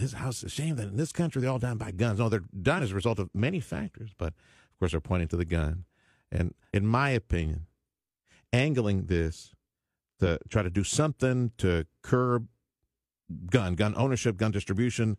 this house, it's a shame that in this country they're all dying by guns. No, they're dying as a result of many factors, but of course they're pointing to the gun. And in my opinion, angling this to try to do something to curb gun, gun ownership, gun distribution,